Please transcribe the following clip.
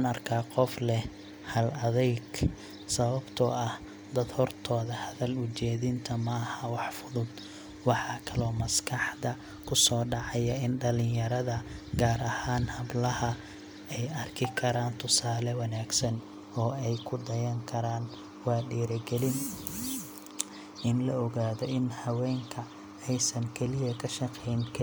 arkaa qof leh hal-adayg, sababtoo ah dad hortooda hadal u jeedinta ma ahan wax fudud. Waxaa kaloo maskaxda ku soo dhacaya in dhallinyarada, gaar ahaan hablaha, ay arki karaan tusaale wanaagsan oo ay ku dayan karaan. Waa dhiirrigelin in la ogaado in haweenka aysan kaliya ka shaqayn